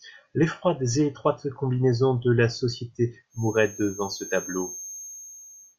Les froides et étroites combinaisons de la société mouraient devant ce tableau.